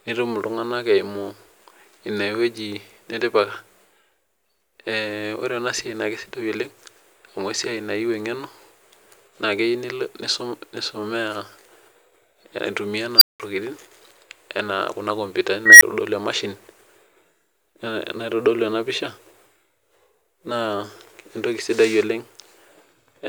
iltung'ana eimu enewueji nitipika. Ee ore ena siaai naa kisidai oleng amuu esiaai nayieu eng'eno naa keyieu nisomea aitumiya tokitin enaa kuna kompyutani naitodolu ena pisha naa entoki sidai oleng